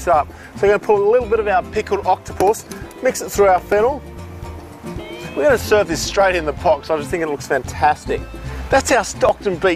up. So we're gonna put a little bit of our pickled octopus, mix it through our fennel. We're gonna serve this straight in the pot because I just think it looks fantastic. That's our Stockton Beach